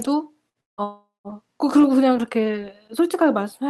해도 어, 꼭 그리고 그냥 그렇게 솔직하게